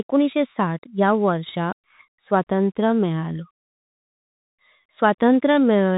एकोण्णव। दुसरे वर्षान स्वातंत्र्य मेलो स्वातंत्र्य मेलल्य